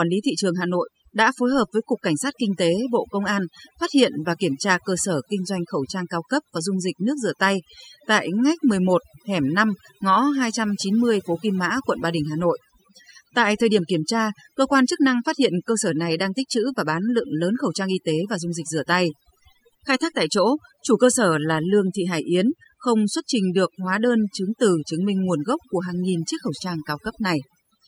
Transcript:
Quản lý Thị trường Hà Nội đã phối hợp với Cục Cảnh sát Kinh tế, Bộ Công an phát hiện và kiểm tra cơ sở kinh doanh khẩu trang cao cấp và dung dịch nước rửa tay tại ngách 11, hẻm 5, ngõ 290 phố Kim Mã, quận Ba Đình, Hà Nội. Tại thời điểm kiểm tra, cơ quan chức năng phát hiện cơ sở này đang tích trữ và bán lượng lớn khẩu trang y tế và dung dịch rửa tay. Khai thác tại chỗ, chủ cơ sở là Lương Thị Hải Yến không xuất trình được hóa đơn chứng từ chứng minh nguồn gốc của hàng nghìn chiếc khẩu trang cao cấp này.